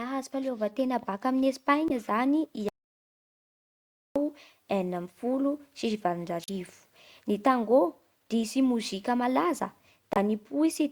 Nahazo fahaleovan-tena baka amin'i Espagne zany i enina ambin'ny folo sy valonjato arivo. Ny tangô (dihy sy mozika malaza) da nipoitsy